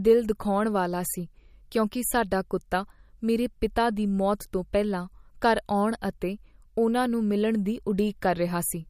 ਦਿਲ ਦੁਖਾਉਣ ਵਾਲਾ ਸੀ ਕਿਉਂਕਿ ਸਾਡਾ ਕੁੱਤਾ ਮੇਰੇ ਪਿਤਾ ਦੀ ਮੌਤ ਤੋਂ ਪਹਿਲਾਂ ਘਰ ਆਉਣ ਅਤੇ ਉਹਨਾਂ ਨੂੰ ਮਿਲਣ ਦੀ ਉਡੀਕ ਕਰ ਰਿਹਾ ਸੀ।